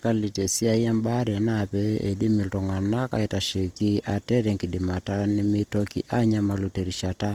esirkali tesiaai embaare naa pee eidim iltung'anak aaitasheiki ate tenkidimata nemeitoki aanyamalu terishata